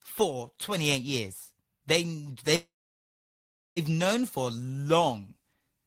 for 28 years. They, they've known for long